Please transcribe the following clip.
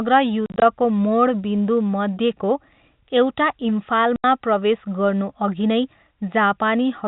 युद्धको मोड बिन्दु मध्येको एउटा इम्फालमा प्रवेश गर्नुअघि नै जापानीहरूलाई